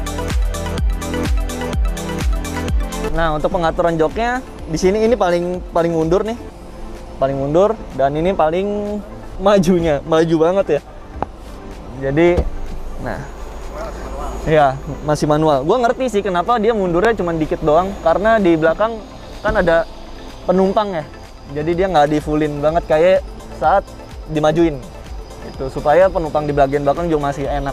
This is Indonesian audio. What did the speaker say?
Nah, untuk pengaturan joknya di sini ini paling paling mundur nih paling mundur dan ini paling majunya maju banget ya jadi nah ya masih manual gue ngerti sih kenapa dia mundurnya cuma dikit doang karena di belakang kan ada penumpang ya jadi dia nggak di fullin banget kayak saat dimajuin itu supaya penumpang di bagian belakang juga masih enak